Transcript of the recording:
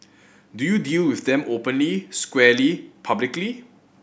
do you deal with them openly squarely publicly